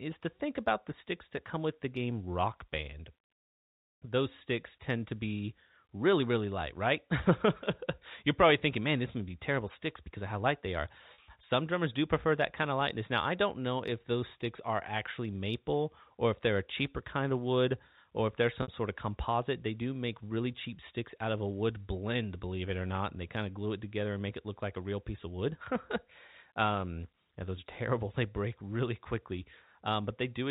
is to think about the sticks that come with the game Rock Band. Those sticks tend to be really, really light, right? You're probably thinking, man, this would be terrible sticks because of how light they are. Some drummers do prefer that kind of lightness. Now, I don't know if those sticks are actually maple or if they're a cheaper kind of wood or if they're some sort of composite. They do make really cheap sticks out of a wood blend, believe it or not, and they kind of glue it together and make it look like a real piece of wood. um, yeah, those are terrible. They break really quickly. Um, but they do